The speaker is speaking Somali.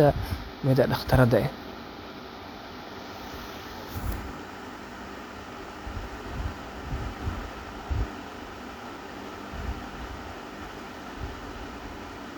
mida daqtarada aah